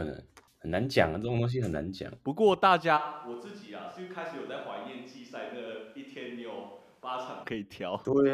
能很难讲啊，这种东西很难讲。不过大家我自己啊，是开始有在怀念季赛那一天，你有 八场可以挑。对